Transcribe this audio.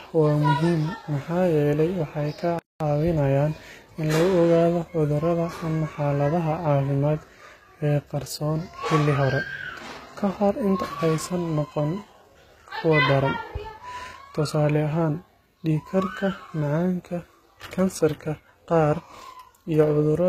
waa muhiim maxaa yeelay waxay kaa caawinayaan in lagu ogaado cudurrada ama xaaladaha caafimaad ee qarsoon xilli hore, ka hor inta aysan noqon kuwo daran. Tusaale ahaan, dhiig-karka, macaanka, kansarka qaar iyo cudurrada